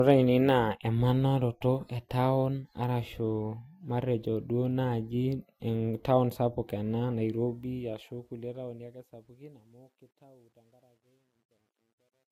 ainei na emanoroto etaun ashu amtejo nai entaun sapuk ena nairobi ashu ekae taun sapuk ena kitau tenkaraki enchetata